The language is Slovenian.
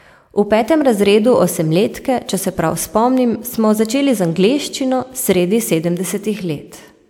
V petem razredu osemletke, če se prav spomnim, smo začeli z angleščino, sredi sedemdesetih let.